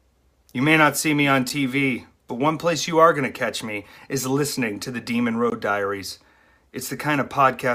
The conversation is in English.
You may not see me on TV, but one place you are going to catch me is listening to the Demon Road Diaries. It's the kind of podcast